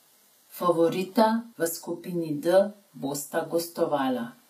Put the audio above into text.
Favorita v skupini D bosta gostovala.